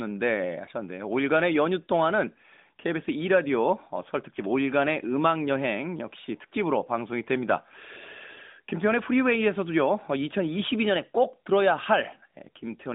하셨는데, 하셨는데, 5일간의 연휴 동안은 KBS 2라디오 어, 설 특집 5일간의 음악여행 역시 특집으로 방송이 됩니다. 김태현의 프리웨이에서도요, 2022년에 어, 꼭 들어야 할 예, 김태현의